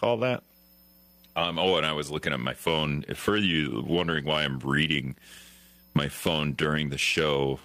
call that? Um, oh, and I was looking at my phone for you, wondering why I'm reading my phone during the show